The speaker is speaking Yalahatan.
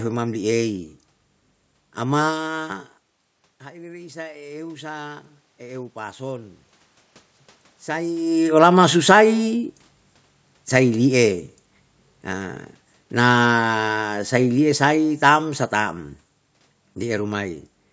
humam li'ei, ama haire re isae e eusa e eu pa'ason sai olama susai sai ri'e na sai li'e sai tamsa tam li'e rumai